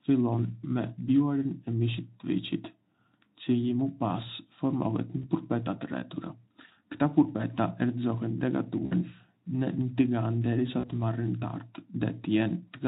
Nisën me bluarjen e mishit të viçit, i cili më pas formohet në purpeta të rethura. Këta purpeta erëzohen dhe gatuhen në një tigan derisa të marrin ngjyrë të artë dhe të jenë të